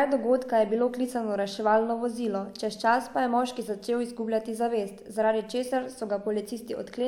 dogodka je bilo klicano reševalno vozilo, čez čas pa je moški začel izgubljati zavest, zaradi česar so ga policisti